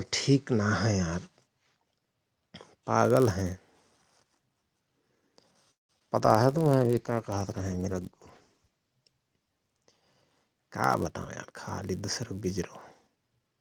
ठिक ना हय यार । पागल हयं । पता हय तुमहय का कहत रहय मिर अग्गु । का बताओं आर खाली दुसरेक विजरो